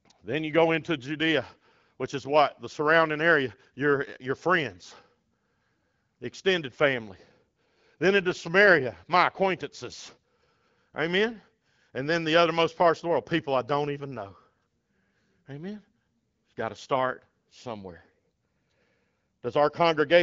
Then you go into Judea, which is what? The surrounding area, your, your friends, extended family. Then into Samaria, my acquaintances. Amen? And then the othermost parts of the world, people I don't even know. Amen? It's got to start somewhere. Does our congregation